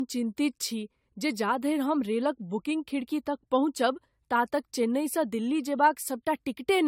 चिन्तित छी जे जा धरि हम रेल क बुकिंग खिड़की तक पहुँचब ता तक चेन्नइसँ दिल्ली जेबाक सबटा टिकटे ने